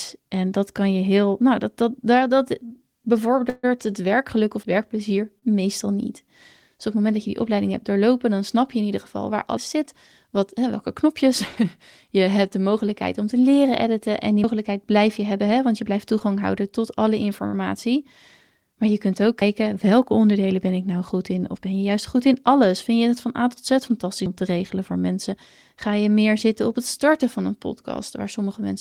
En dat kan je heel, nou, dat, dat, dat, dat bevordert het werkgeluk of werkplezier meestal niet. Dus op het moment dat je die opleiding hebt doorlopen, dan snap je in ieder geval waar alles zit, wat, hè, welke knopjes. je hebt de mogelijkheid om te leren editen en die mogelijkheid blijf je hebben, hè, want je blijft toegang houden tot alle informatie. Maar je kunt ook kijken welke onderdelen ben ik nou goed in of ben je juist goed in alles? Vind je het van A tot Z fantastisch om te regelen voor mensen? Ga je meer zitten op het starten van een podcast waar sommige mensen